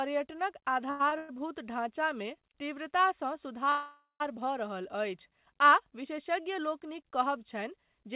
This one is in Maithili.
पर्यटनक आधारभूत ढाँचामे तीव्रतासँ सुधार भऽ रहल अछि आ विशेषज्ञलोकनिक कहब छनि